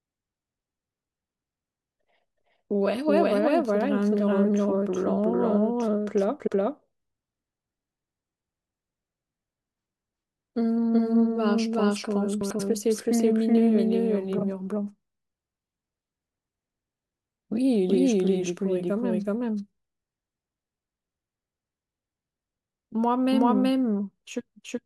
Ouais, ouais, voilà, il me faudrait un mur euh, tout blanc, euh, tout plat. Hum, bah, je pense quand même, parce que c'est plus lumineux, euh, les murs blancs. Oui, les- je peux les décorer quand même. Moi-même, je